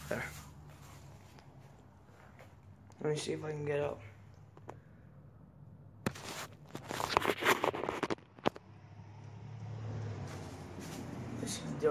There. Let me see if I can get up. This